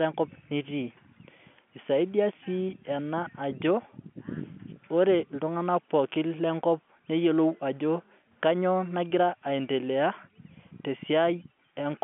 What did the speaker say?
enkop nitii. Esaisdia sii ena aji ore iltunganak pookin lenkop neyiolou ajo kanyio nagira aendelea tesiai enkop